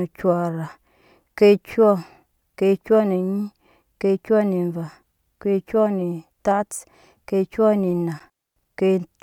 koinanokyɔra koikyɔ koikyɔne nyi koikyɔ ne va koikyɔnotat koikƴne na